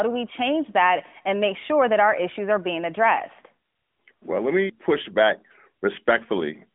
do we change that and make sure that our issues are being addressed? Well, let me push back respectfully